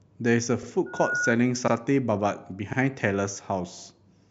there is a food court selling Satay Babat behind Tella's house